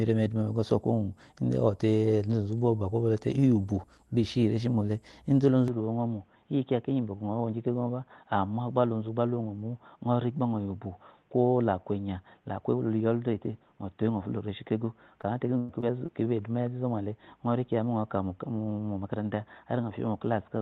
mire meduma ego mo sɔkuwo ngu ide gba ozɔte ezu zu gbo ba kwobu te iyubu gba ishi iyi reshi mole inde lozu luwo øɔmo iyi kiya kinyite ngi bɔ øɔ woji ego moba ama gba lozu aba luwo øɔmo øɔri gba øɔyi ubu kwo laku enya laku newulo liyɔlu tete øɔtoyi øɔfulo mureshi keyokyamate kiyu mba kiwo ezu kiwo eduma izu izɔma le øɔdo kiyg mo øɔka ma momakara abaøa fye mo kle gba oɔzɔte,